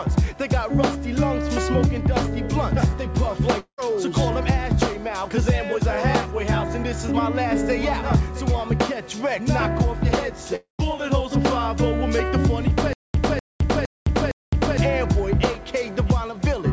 They got rusty lungs from smoking dusty blunts. They puff like pros, so call them ashtray mouth. Cause Amboy's a halfway house and this is my last day out. So I'ma catch wreck, knock off your headset. Bullet holes and 5 will make the funny feds Amboy, AK violent Village